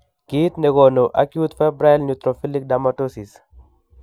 Kiit negonu acute febrile neutrophilic dermatosis